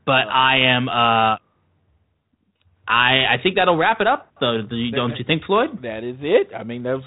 But I am. Uh, I, I think that'll wrap it up, though. Don't you, you think, Floyd? That is it. I mean, that's